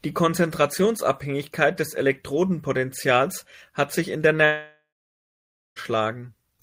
Die Konzentrationsabhängigkeit des Elektrodenpotentials hat sich in der niedergeschlagen.